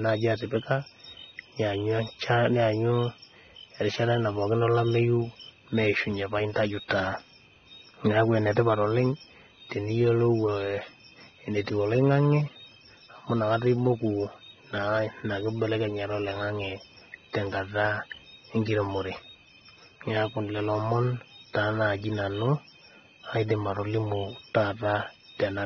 naaji atipika nianyu enchan nianyu erishata ena pookin olameyu meishunye paintayu taa niaku enetipat teniyiolou eh enetiu oloing'ang'e amu inakata imoku naa ina kibelekenyata oloing'ang'e tenkata enkiremore niaku lelo omon taa naaji nanu aidim atolimu taata tena